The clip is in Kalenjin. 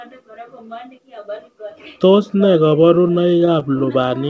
Tos ne kaborunoikab lubaniat